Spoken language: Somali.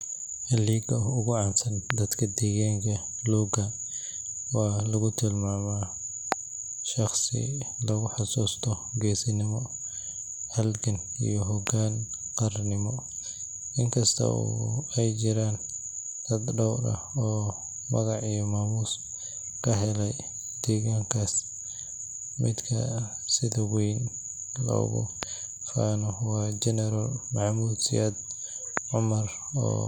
Halyeyga ugu caansan dadka deegaanka Luuga waxaa lagu tilmaamaa shaqsi lagu xasuusto geesinimo, halgan iyo hoggaan qaranimo. Inkasta oo ay jiraan dad dhowr ah oo magac iyo maamuus ka helay deegaankaas, midka sida weyn loogu faano waa General Maxamed Siyaad Cumar oo